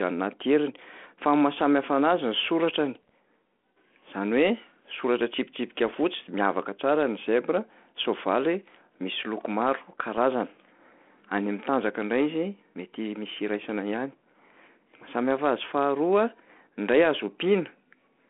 any anaty heriny fa ny mahasamy hafa anazy ny soratrany, zany hoe soratra tsipitsipika fotsy miavaka tsara ny zebra, soavaly misy loko maro karazany. Any am'tanjaka indray izy mety misy iraisana ihany. Ny mahasamy hafa azy faharoa, ny iray azo ompiana,